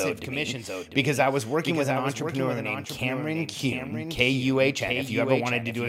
commissions owed to me because I was working with an entrepreneur named Cameron Kuhn, K U H N. If you